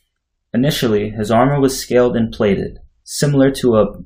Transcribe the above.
Initially, his armor was scaled and plated, similar to a